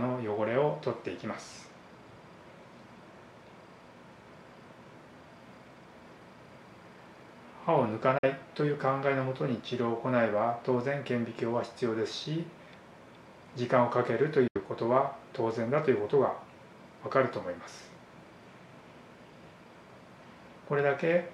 の汚れを取っていきます歯を抜かないという考えのもとに治療を行えば当然顕微鏡は必要ですし時間をかけるということは当然だということがわかると思いますこれだけ